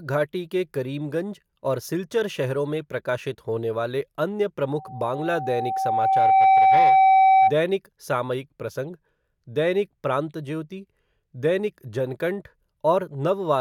घाटी के करीमगंज और सिलचर शहरों में प्रकाशित होने वाले अन्य प्रमुख बांग्ला दैनिक समाचार पत्र हैं दैनिक सामयिक प्रसंग, दैनिक प्रांतज्योति, दैनिक जनकंठ और नववार्ता